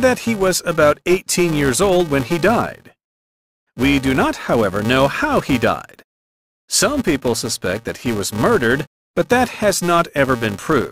that he was about 18 years old when he died. We do not, however, know how he died. Some people suspect that he was murdered, but that has not ever been proved.